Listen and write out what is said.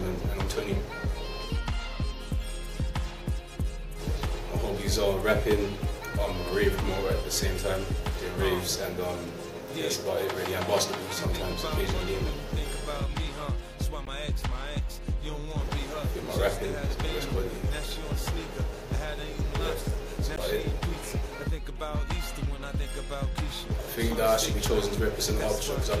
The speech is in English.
and I'm 20. My hobbies are rapping, I'm a rave promoter at the same time, doing raves and um, yeah, that's about it really, and basketball sometimes, occasionally. Think my rapping, that's quality. I think that I should be chosen to represent Oxford because I